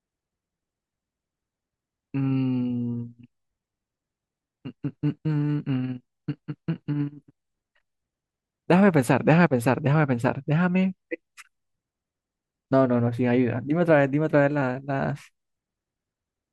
Mm, mm, mm, mm, mm, mm, mm, mm, mm. Déjame pensar, déjame pensar, déjame pensar. Déjame. No, no, no, sin ayuda. Dime otra vez, dime otra vez la- las.